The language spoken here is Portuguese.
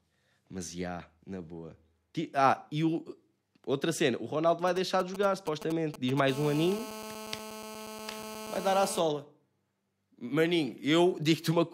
Mas já, yeah, na boa. Ah, e o, outra cena, o Ronaldo vai deixar de jogar, supostamente. Diz mais um aninho, vai dar à sola. Maninho, eu digo-te uma